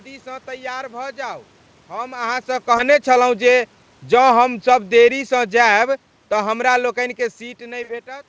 जल्दीसँ तैयार भऽ जाउ! हम अहाँसँ कहने छलहुँ जे जौं हम सब देरी सँ जाएब तऽ हमरा लोकनिकें सीट नहि भेटत।